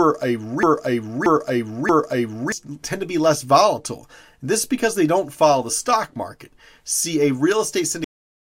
tend to be less volatile. This is because they don't follow the stock market. See, a real estate syndication is